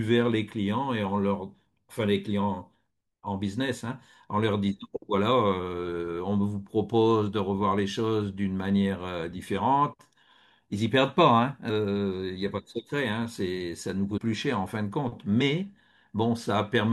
vers les clients et en leur, enfin les clients en business, hein, en leur disant, voilà, euh, on vous propose de revoir les choses d'une manière euh, différente. Ils y perdent pas, hein, euh, il n'y a pas de secret, hein, c'est, ça nous coûte plus cher en fin de compte. Mais bon, ça permet